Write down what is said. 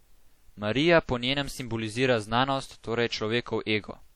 Marija po njenem simbolizira Znanost, torej človekov Ego.